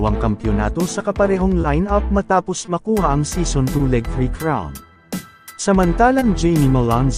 kampyonato sa kaparehong lineup matapos makuha ang Season 2 Leg 3 crown. Samantalang Jamie Malonzo,